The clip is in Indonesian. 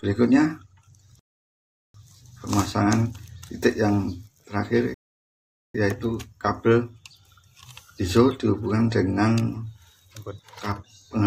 berikutnya pemasangan titik yang terakhir yaitu kabel ISO dihubungkan dengan